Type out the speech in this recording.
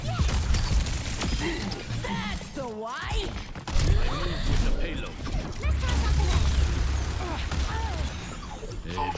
Let's